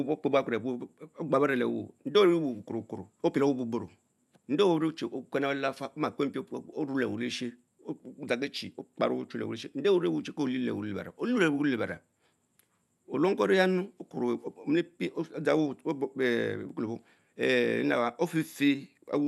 Lewin, nde orieweh wukurd kuro Opielewu Obuburo, nde viechie Okwen lafal oma kpenpie ornelewn lashe adzang kechie Okparown melewa leshen, retinde orniewichie Koleley le wuberep, oldenon-berep, Olonkwo oñeyanume omilipie ofefeh